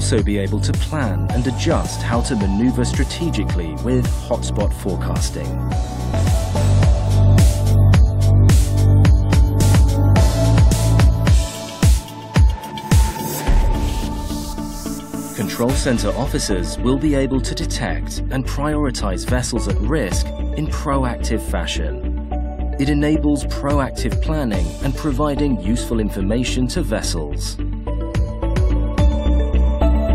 also be able to plan and adjust how to maneuver strategically with hotspot forecasting. Control Centre officers will be able to detect and prioritise vessels at risk in proactive fashion. It enables proactive planning and providing useful information to vessels.